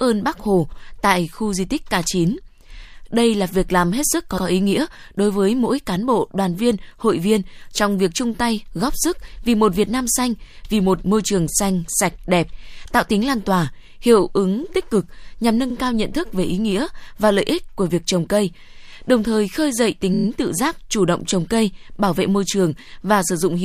ơn Bác Hồ tại khu di tích K9. Đây là việc làm hết sức có ý nghĩa đối với mỗi cán bộ, đoàn viên, hội viên trong việc chung tay, góp sức vì một Việt Nam xanh, vì một môi trường xanh, sạch, đẹp, tạo tính lan tỏa, hiệu ứng tích cực nhằm nâng cao nhận thức về ý nghĩa và lợi ích của việc trồng cây, đồng thời khơi dậy tính tự giác chủ động trồng cây, bảo vệ môi trường và sử dụng